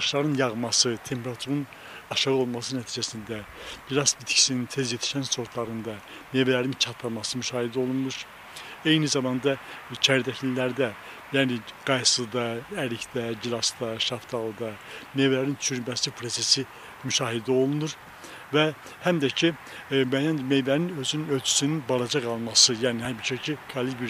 yağışların yağması, temperaturun aşağı olması nəticəsində gilas bitkisinin tez yetişən sortlarında meyvələrin çatlaması müşahidə olunmuş. Eyni zamanda çərdəklilərdə, yəni qaysıda, əlikdə, gilasda, şaftalda meyvələrin çürüməsi prosesi müşahidə olunur və həm də ki e, müəyyən meyvənin özünün ölçüsünün balaca qalması, yəni həmişəki kalibrdən